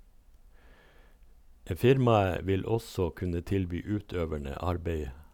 Firmaet vil også kunne tilby utøverne arbeid